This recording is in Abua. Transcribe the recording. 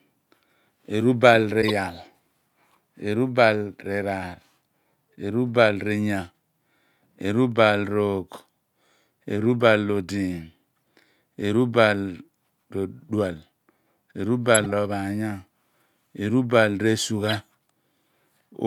erubal r` iyal erubal iraar erubal r`inya erubal r`oogh erubal r`odiiny erubal r`odual erubal r`ophaaya erubal ih r`esugha